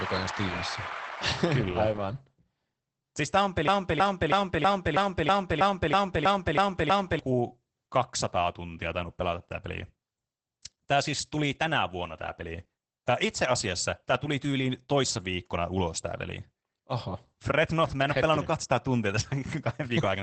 koko ajan Steamissa. Kyllä. Aivan. Siis tämä on peli, joku 200 tuntia tainnut pelata tätä peliä. Tämä siis tuli tänä vuonna tämä peli. itse asiassa tämä tuli tyyliin toissa viikkona ulos tämä peli. Aha. Fred not, mä en ole pelannut 200 tuntia tässä kahden viikon aikana